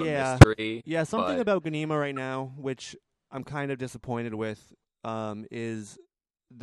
yeah. a mystery. Yeah, something but... about Ganima right now, which I'm kind of disappointed with, um, is